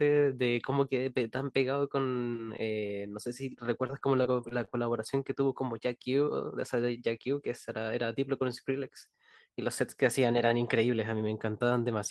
de cómo quedé pe- tan pegado con, eh, no sé si recuerdas como la, co- la colaboración que tuvo como Jack Q, de esa de Jack Q, que era, era Diplo con Skrillex. Y los sets que hacían eran increíbles, a mí me encantaban